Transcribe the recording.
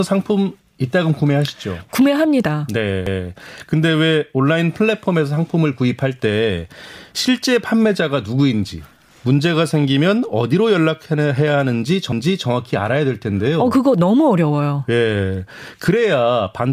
상품 이따금 구매하시죠. 구매합니다. 네. 근데 왜 온라인 플랫폼에서 상품을 구입할 때 실제 판매자가 누구인지 문제가 생기면 어디로 연락해야 하는지 정확히 알아야 될 텐데요. 어, 그거 너무 어려워요. 예. 그래야